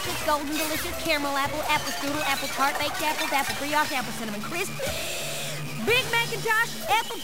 delicious, golden delicious, caramel apple, apple strudel, apple tart, baked apples, apple brioche, apple cinnamon crisp, big McIntosh, apple